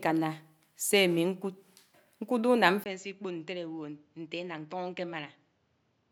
íkànnà sé àmi ñkùd, nkútó únám ñwén sikpón ntéré dùón nté énáñ túnó nké máná.